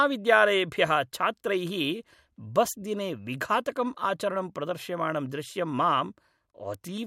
महाविद्यालयेभ्यः छात्रैः बस्दिने विघातकम् आचरणं प्रदर्श्यमाणं दृश्यं माम् अतीव